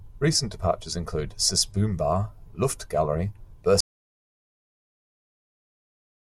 Recent departures include Sis Boom Bah, Luft Gallery, Burston